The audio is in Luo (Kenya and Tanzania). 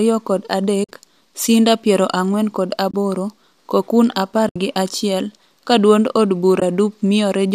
ariyo kod adek, Sinda piero ang'wen kod aboro ,kokun apar gi achiel, ka duond od bura Dup miyore